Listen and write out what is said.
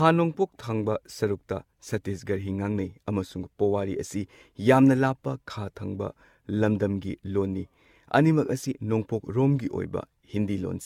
ꯅꯣꯡꯄꯣꯛ ꯊꯪꯕ ꯁꯔꯨꯛꯇ ꯁꯠꯇꯤꯁꯒꯔꯍꯤ ꯉꯥꯡꯅꯩ ꯑꯃꯁꯨꯡ ꯄꯣꯋꯥꯔꯤ ꯑꯁꯤ ꯌꯥꯝꯅ ꯂꯥꯞꯄ ꯈꯥ ꯊꯪꯕ ꯂꯝꯗꯝꯒꯤ ꯂꯣꯟꯅꯤ꯫ ꯑꯅꯤꯃꯛ ꯑꯁꯤ ꯅꯣꯡꯄꯣꯛꯔꯣꯝꯒꯤ ꯑꯣꯏꯕ ꯍꯤꯟꯗꯤ